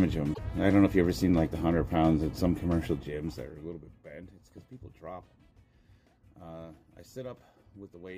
them. I don't know if you've ever seen like the 100 pounds at some commercial gyms that are a little bit bent. It's because people drop them. Uh, I sit up with the weights